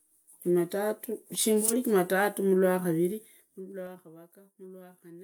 Jumatatu, shimbori, jumatatu, mlwakaviri, mlwakavaga, mlwanne,